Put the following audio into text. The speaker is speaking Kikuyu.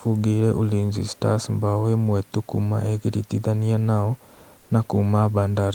abungĩire Ulinzi Stars mbaũ ĩmwe tu kuma egiritithanie nao na kuma Bandari